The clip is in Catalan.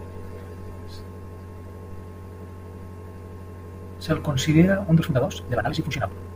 Se'l considera un dels fundadors de l'anàlisi funcional.